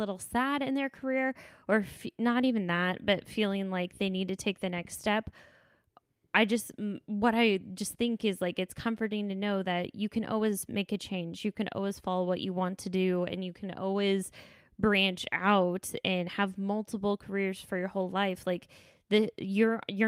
little sad in their career or not even that but feeling like they need to take the next step I just, what I just think is like, it's comforting to know that you can always make a change. You can always follow what you want to do, and you can always branch out and have multiple careers for your whole life. Like, the, you're you're